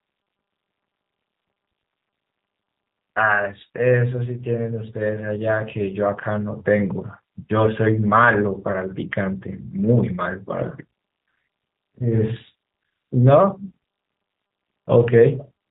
Ah, es- eso sí tienen ustedes allá que yo acá no tengo. Yo soy malo para el picante, muy malo para el picante. Es- ¿No? Ok.